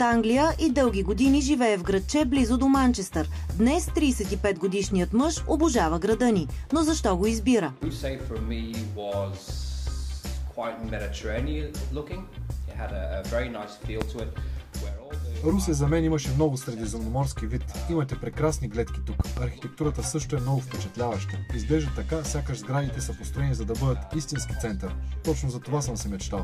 Англия и дълги години живее в градче близо до Манчестър. Днес 35-годишният мъж обожава града ни. Но защо го избира? quite Mediterranean looking. It had a, a very nice feel to it. Русе за мен имаше много средиземноморски вид. Имате прекрасни гледки тук. Архитектурата също е много впечатляваща. Изглежда така, сякаш сградите са построени за да бъдат истински център. Точно за това съм се мечтал.